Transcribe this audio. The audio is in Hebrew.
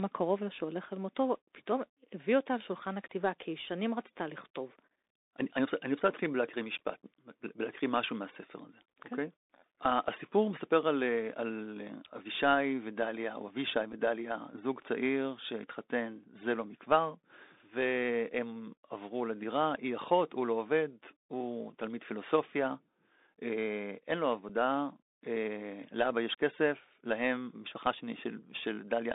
הקרוב לה שהולך אל מותו, פתאום הביא אותה על שולחן הכתיבה, כי היא שנים רצתה לכתוב. אני, אני, רוצה, אני רוצה להתחיל בלהקריא משפט, בלהקריא משהו מהספר הזה, כן. אוקיי? הסיפור מספר על, על אבישי ודליה, או אבישי ודליה, זוג צעיר שהתחתן זה לא מכבר, והם עברו לדירה, היא אחות, הוא לא עובד, הוא תלמיד פילוסופיה, אה, אין לו עבודה, אה, לאבא יש כסף, להם, משפחה שני, של, של דליה